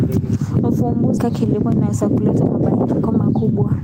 Uvumbuzi kilimo unaweza kuleta mabadiliko makubwa.